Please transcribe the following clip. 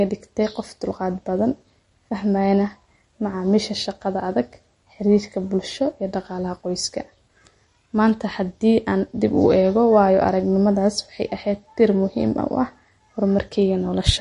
digtay qof tulqaad badan fahmayna macaamiisha shaqada adag, xiriirka bulsho iyo dhaqaalaha qoyska. Maanta haddii aan dib u eego waayo aragnimadaas waxay ahayd tir muhiima ah horumarkii aa noloolashaa.